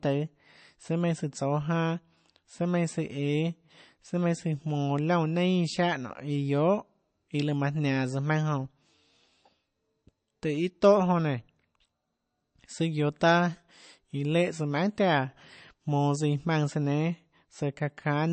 tùâ sùà meinhâ søã tsóâ janâ sùà meinhâ søã õâ sùà meinhâ søã jmonå liónã neinâ iã siáhã nonê iã guiohà iã lùã manã jnianås jmaønã jonã tùhå iâ tóhã tóhã jonã nénå søã guioå taâ iã léhã tsøã maønhà tiáã jmonå tsøã iã jmaønâ søã nénâ søã çaã çánâ